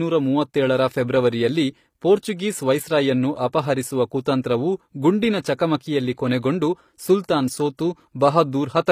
ಐನೂರ ಮೂವತ್ತೇಳರ ಫೆಬ್ರವರಿಯಲ್ಲಿ, ಪೋರ್ಚುಗೀಸ್ ವೈಸ್ರಾಯ್ಯನ್ನು ಅಪಹರಿಸುವ ಕುತಂತ್ರವು ಗುಂಡಿನ ಚಕಮಕಿಯಲ್ಲಿ ಕೊನೆಗೊಂಡು, ಸುಲ್ತಾನ್ ಸೋತು, ಬಹಾದ್ದೂರ್